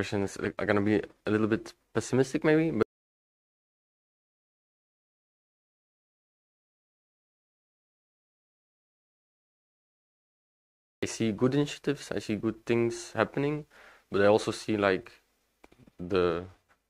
question. It's like, going to be a little bit pessimistic, maybe, but see good initiatives, I see good things happening, but I also see like the